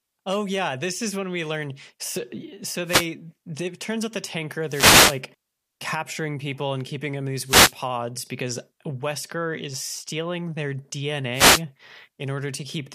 Oh yeah, this is when we learn. So, so they, they it turns out the tanker they're just like capturing people and keeping them in these weird pods because Wesker is stealing their DNA in order to keep the